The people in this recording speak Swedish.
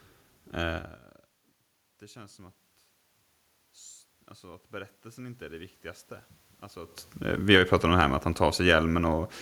eh, det känns som att, alltså att berättelsen inte är det viktigaste. Alltså att, eh, vi har ju pratat om det här med att han tar sig hjälmen och